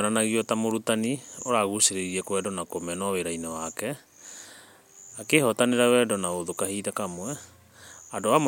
akĩonanagio ta mũrutani ũragucirie kwendwo na kũmenwo werainĩ wake akĩhotanĩra wendo na ũthũ kahinda kamwe , amonde